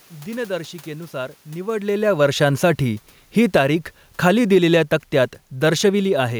दिनदर्शिकेनुसार निवडलेल्या वर्षांसाठी ही तारीख खाली दिलेल्या तक्त्यात दर्शविली आहे.